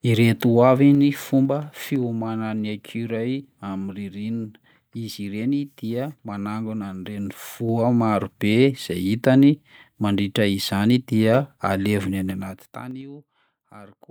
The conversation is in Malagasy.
Ireto avy ny fomba fiomanan'ny écureuils amin'ny ririnina: izy ireny dia manangona an'ireny voa marobe zay hitany mandritra izany dia alevony any anaty tany io ary